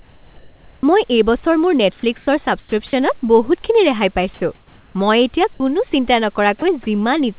মই এইবছৰ মোৰ নেটফ্লিক্সৰ ছাবস্ক্ৰিপশ্যনত বহুতখিনি ৰেহাই পাইছোঁ। মই এতিয়া কোনো চিন্তা নকৰাকৈ যিমান